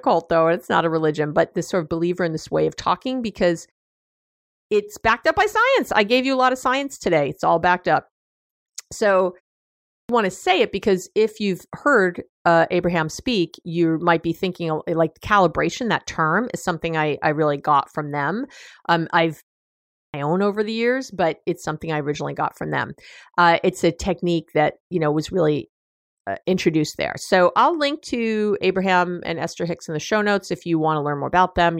cult though, it's not a religion, but this sort of believer in this way of talking because it's backed up by science. I gave you a lot of science today; it's all backed up. So, want to say it because if you've heard uh, Abraham speak, you might be thinking oh, like calibration. That term is something I I really got from them. Um, I've my own over the years, but it's something I originally got from them. Uh, it's a technique that you know was really uh, introduced there. So I'll link to Abraham and Esther Hicks in the show notes if you want to learn more about them.